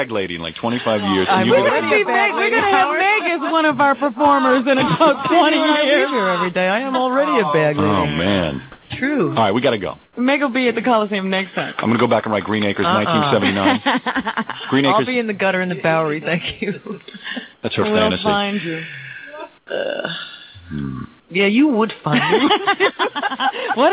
lady in like 25 years. And we're going to see Meg. We're going to have Meg as one of our performers in about 20 years. Here every day. I am already a bag lady. Oh, man. It's true. All right, we got to go. Meg will be at the Coliseum next time. I'm going to go back and write Green Acres, uh uh-uh. -uh. 1979. Green Acres. I'll be in the gutter in the Bowery. Thank you. That's her we'll fantasy. We'll find you. Uh. Hmm. Yeah, you would find me. Whatever